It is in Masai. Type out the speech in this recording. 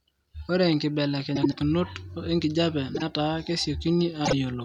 ore nkibelenyakunok enkijape nataa kesiekini ayolou